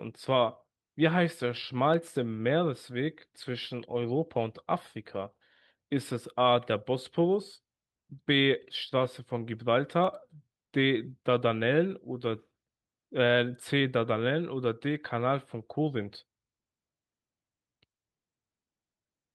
Und zwar, wie heißt der schmalste Meeresweg zwischen Europa und Afrika? Ist es A, der Bosporus, B, Straße von Gibraltar, D, Dardanellen oder äh, C, Dardanellen oder D, Kanal von Korinth?